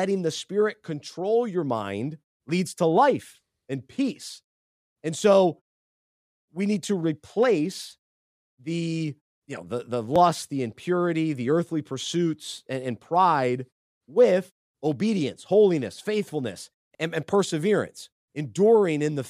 letting the spirit control your mind leads to life and peace. And so we need to replace the you know the the lust, the impurity, the earthly pursuits and, and pride with obedience, holiness, faithfulness, and, and, perseverance, enduring in the